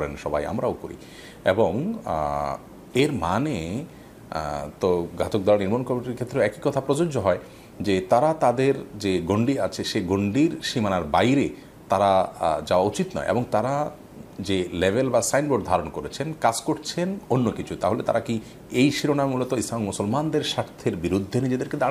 করেন সবাই আমরাও করি এবং এর মানে তো ঘাতক দ্বারা নির্মাণ কমিটির ক্ষেত্রে একই কথা প্রযোজ্য হয় যে তারা তাদের যে গণ্ডি আছে সেই গণ্ডির সীমানার বাইরে তারা যাওয়া উচিত নয় এবং তারা যে লেভেল বা সাইনবোর্ড ধারণ করেছেন কাজ করছেন অন্য কিছু তাহলে তারা কি এই শিরোনাম মূলত ইসলাম মুসলমানদের স্বার্থের বিরুদ্ধে নিজেদেরকে দাঁড়